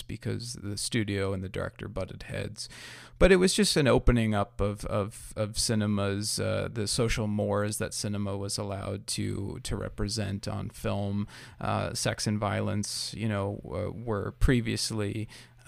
because the studio and the director butted heads. But it was just an opening up of of of cinemas, uh, the social mores that cinema was allowed to to represent on film. Uh, sex and violence, you know, were previously